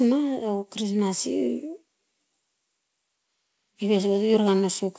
suk e eo to iuh rakah noh sih o